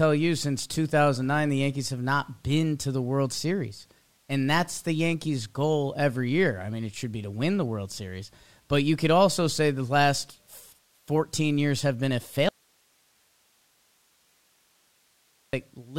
tell you since 2009 the Yankees have not been to the World Series. And that's the Yankees' goal every year. I mean, it should be to win the World Series, but you could also say the last 14 years have been a failure. that